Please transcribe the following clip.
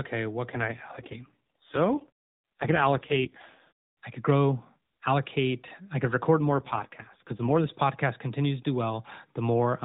okay, what can I allocate? So, I could allocate, I could grow, allocate, I could record more podcasts because the more this podcast continues to do well, the more